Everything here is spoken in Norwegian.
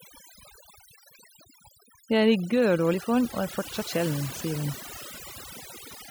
- Jeg er i gørrdårlig form og er fortsatt skjelven, sier hun.